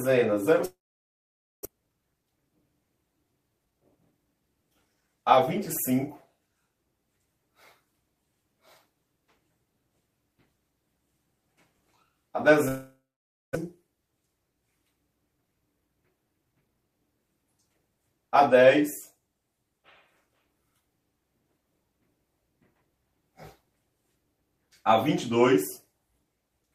dezena 07. A 25.